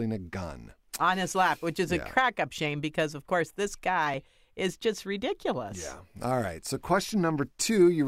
a gun. On his lap, which is yeah. a crack up shame because, of course, this guy is just ridiculous. Yeah. All right. So, question number two. You